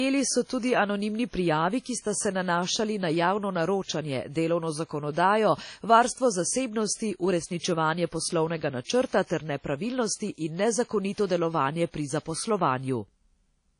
Prejeli so tudi anonimni prijavi, ki sta se nanašali na javno naročanje, delovno zakonodajo, varstvo zasebnosti, uresničevanje poslovnega načrta ter nepravilnosti in nezakonito delovanje pri zaposlovanju.